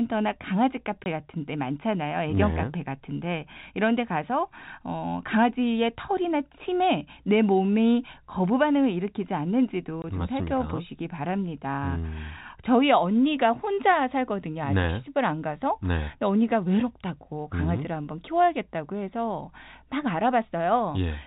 강아지 카페 같은데 많잖아요. 애견 네. 카페 같은데 이런데 가서 어, 강아지의 털이나 침에 내 몸이 거부 반응을 일으키지 않는지도 좀 맞습니다. 살펴보시기 바랍니다. 음. 저희 언니가 혼자 살거든요. 아직 네. 시집을 안 가서. 네. 근데 언니가 외롭다고 음. 강아지를 음. 한번 키워야겠다고 해서 막 알아봤어요. 예.